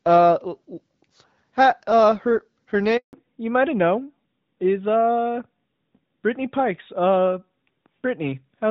uh ha, uh her her name you might have known is uh Brittany Pikes. Uh Brittany, how's